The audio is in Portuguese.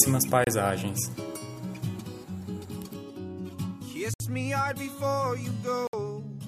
paisagens. Kiss me hard before you go.